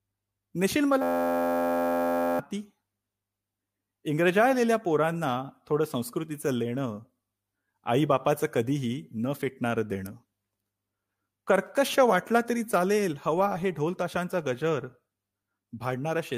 नेशील मला माती इंग्रजाळलेल्या पोरांना थोडं संस्कृतीचं लेणं आई बापाचं कधीही न फेटणारं देणं कर्कश वाटला तरी चालेल हवा आहे ढोल ताशांचा गजर भाडणारा